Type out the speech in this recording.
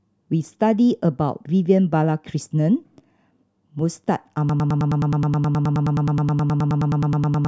we studied about Vivian Balakrishnan Mustaq Ahmad